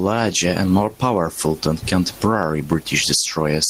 larger and more powerful that contemporary British destroyers.